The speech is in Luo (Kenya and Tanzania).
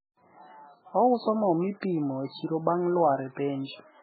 ouso mo mipimo e chiro bang' lwar e penj